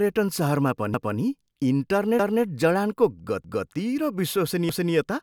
पर्यटन सहरमा पनि इन्टरनेट जडानको गति र विश्वसनीयता